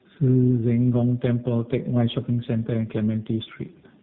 Ci Zheng Gong Temple Teck Whye Shopping Centre and Clementi Street